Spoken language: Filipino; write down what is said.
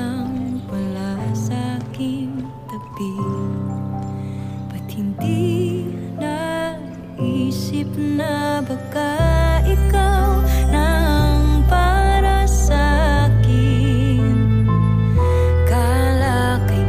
lang pala sa aking tabi Ba't hindi naisip na baka